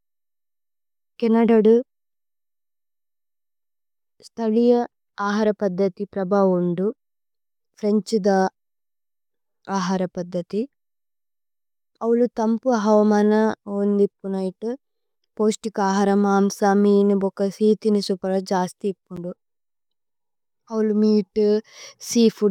കനദ'ദു സ്ഥലിഅ ആഹര പദ്ദതി പ്രഭ വോന്ദു। ഫ്രേന്ഛ്ദ ആഹര പദ്ദതി ഔലു ഥമ്പു അഹവമന। വോന്ദി ഇപ്പുനൈതു പോസ്തിക ആഹര മാമ്സ മീനു। ബുക്ക സീതിനി സുപ്ര ജസ്തി ഇപ്പുന്ദു ഔലു മേഅതു। സേഅഫൂദു,